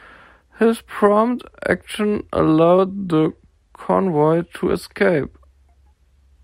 His prompt action allowed the convoy to escape.